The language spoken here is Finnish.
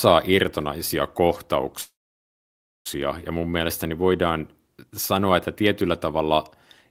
irtonaisia kohtauksia, ja mun mielestäni voidaan sanoa, että tietyllä tavalla